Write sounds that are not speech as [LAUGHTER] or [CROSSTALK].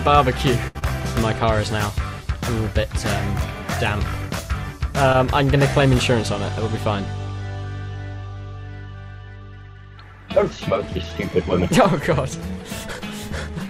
barbecue. My car is now a little bit um, damp. Um, I'm going to claim insurance on it. It'll be fine. Don't smoke, you stupid woman. [LAUGHS] Oh, God